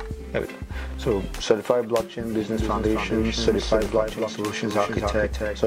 there we go. So certified blockchain business foundation, certified blockchain solutions architect,